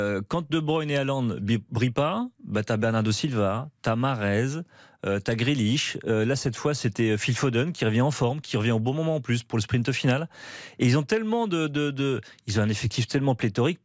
euh, quand De Bruyne et Haaland brillent pas, bah, t'as Bernardo Silva, t'as Marez, euh, t'as Grealish. Euh, là, cette fois, c'était Phil Foden qui revient en forme, qui revient au bon moment en plus pour le sprint final. Et ils ont tellement de, de, de ils ont un effectif tellement pléthorique